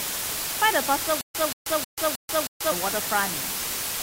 find the fastest the Waterfront